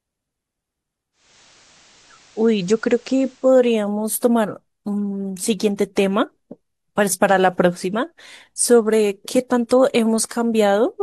Uy, yo creo que podríamos tomar un siguiente tema para, para la próxima sobre qué tanto hemos cambiado